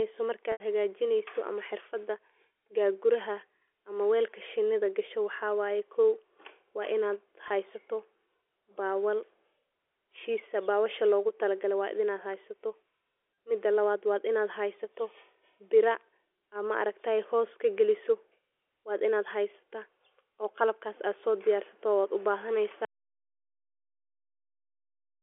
marka bixinesyo welka shinada waxa waye in ad heysato qalabka oo ad sodiyarsato oo